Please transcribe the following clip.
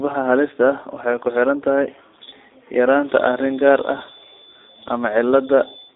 halista ah waxay ku xidhan tahay yaraanta arrin gaar ah ama cilladda